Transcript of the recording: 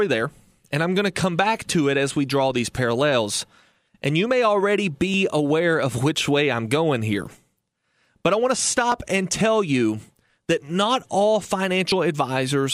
there and I'm going to come back to it as we draw these parallels. And you may already be aware of which way I'm going here. But I want to stop and tell you that not all financial advisors